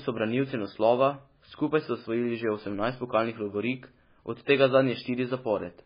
so branilci naslova, skupaj so osvojili že osemnajst pokalnih lovorik, od tega zadnje štiri zapored.